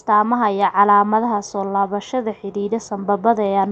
astamaha iyo calamadaha soo laabashada xididdada sambabada ee